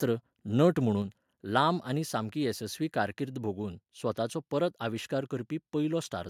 नट म्हुणून, लांब आनी सामकी येसस्वी कारकिर्द भोगून, स्वताचो परत आविश्कार करपी पयलो स्टार